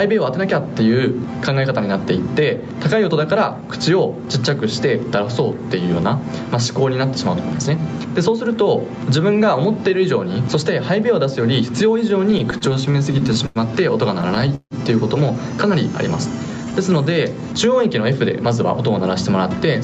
イベイを当てなきゃっていう考え方になっていって高い音だから口をちっちゃくして出そうっていうような、まあ、思考になってしまうと思うんですね。でそうすると自分が思っている以上にそしてハイベイを出すより必要以上に口を締めすぎてしまって音が鳴らないっていうこともかなりあります。ですので中音域の F でまずは音を鳴らしてもらって